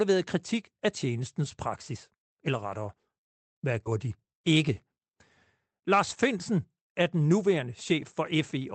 afleverede kritik af tjenestens praksis? Eller rettere, hvad gjorde de ikke? Lars Finsen er den nuværende chef for FE og en af de